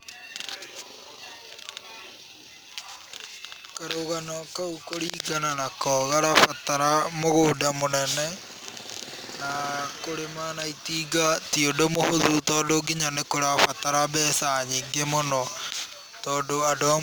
Karũgano kau kũringana nako karabatara mũgũnda mũnene, na kũrĩma na itinga ti ũndũ mũhũthũ, tondũ nginya nĩ kũrabatara mbeca nyingĩ mũno, tondũ andũ